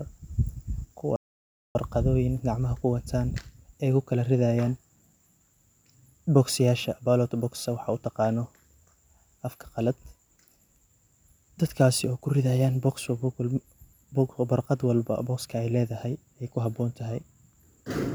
kuwasi warqathoyin kacmaha kuwatan ayao kalarithayan boxseyasha ballotbox u taqanoh afka Kali dadakasi kurithayan boxswalba warqatha walba boxes leedahay ay kuhaboonthay.